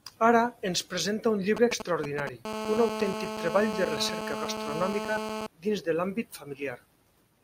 Ara ens presenta un llibre extraordinari, un autèntic treball de recerca gastronòmica dins de l'àmbit familiar.